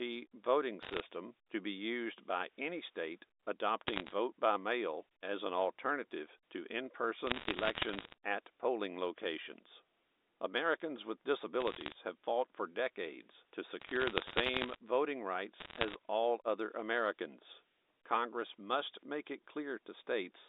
voting system to be used by any state adopting vote by mail as an alternative to in person elections at polling locations. Americans with disabilities have fought for decades to secure the same voting rights as all other Americans. Congress must make it clear to states